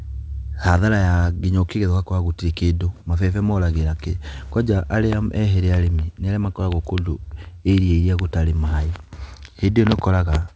hadhara ya nginya ũkĩgetha ũgakora gũtirĩ kĩndũ, mabebe moragĩra kĩĩ. Kwanja arĩa ehĩre nĩ arĩmi arĩa makoragwo kũndu area iria gũtari maaĩ. Hindĩ iyo nĩ ũkoraga